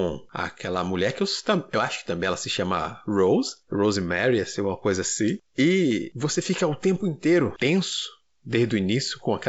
aquela mulher que eu, eu acho que também ela se chama Rose, Rosemary, assim, uma coisa assim. E você fica o tempo inteiro tenso desde o início com aquela